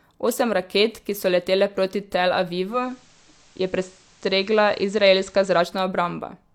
Osem raket, ki so letele proti Tel Avivu, je prestregla izraelska zračna obramba.